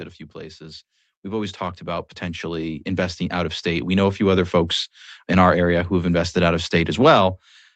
at a few places We've always talked about potentially investing out of state. We know a few other folks in our area who have invested out of state as well,